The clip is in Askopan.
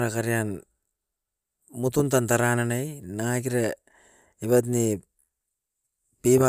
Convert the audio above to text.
karian moton tan taran nanai nangakera evat ne pepat